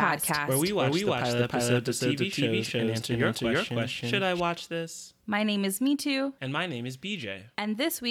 Podcast, where we watch the pilot episodes of TV shows and answer your question Should I watch this? My name is Mitu. And my name is BJ. And this